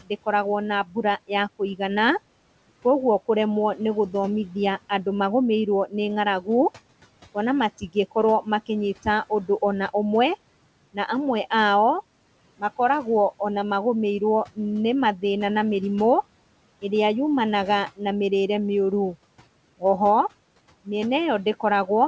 ndĩkoragwo na mbura ya kũigana, koguo kũremwo nĩ gũthomithia andũ magũmĩirwo nĩ ng'aragu, kuona matingĩkorwo makĩnyita ũndũ ona ũmwe, kuona amwe ao nĩmakoragwo magũmĩiro nĩ mathĩna na mĩrimũ ĩrĩa yumanaga na mĩrĩre mĩũru. Oho mĩena ĩyo ndĩkoragwo